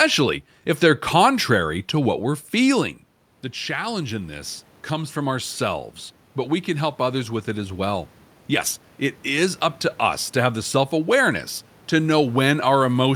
especially if they're contrary to what we're feeling. The challenge in this comes from ourselves, but we can help others with it as well. Yes, it is up to us to have the self awareness to know when our